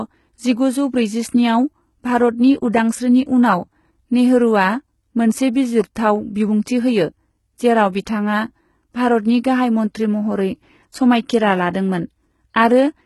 जिगुजौ ब्रैजिस्निआव भारतनि उदांश्रीनि उनाव, नेहरुआ मोनसे बिजिरथाव बिबुंथि होयो, जेराव बिथाङा भारतनि गाहाय मन्थ्रि महरै समायखिरा लादोंमोन आरो